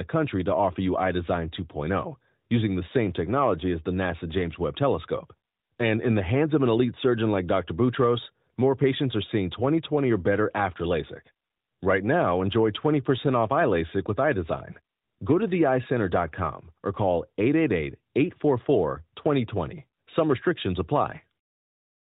the country to offer you iDesign 2.0, using the same technology as the NASA James Webb Telescope. And in the hands of an elite surgeon like Dr. Boutros, more patients are seeing 20/20 or better after LASIK. Right now, enjoy 20% off LASIK with iDesign. Go to theeyecenter.com or call 888 844 2020. Some restrictions apply.